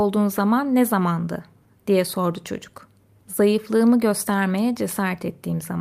olduğun zaman ne zamandı diye sordu çocuk zayıflığımı göstermeye cesaret ettiğim zaman.